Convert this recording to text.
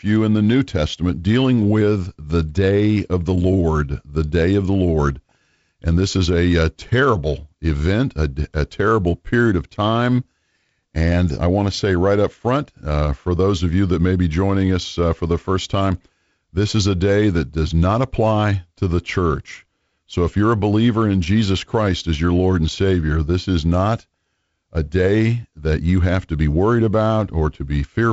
few in the New Testament, dealing with the day of the Lord, the day of the Lord. And this is a, a terrible event, a, a, terrible period of time. And I want to say right up front, uh, for those of you that may be joining us uh, for the first time, this is a day that does not apply to the church. So if you're a believer in Jesus Christ as your Lord and Savior, this is not a day that you have to be worried about or to be fearful